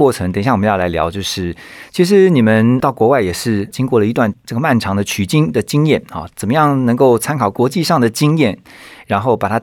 过程，等一下我们要来聊，就是其实你们到国外也是经过了一段这个漫长的取经的经验啊，怎么样能够参考国际上的经验，然后把它